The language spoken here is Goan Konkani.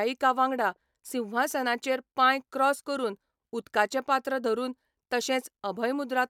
आख्यायिकावांगडा, सिंहासनाचेर पांय क्रॉस करून, उदकाचें पात्र धरून, तशेंच अभयमुद्रा